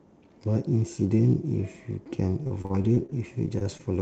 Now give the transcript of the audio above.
what incident if you can avoid it if you just follow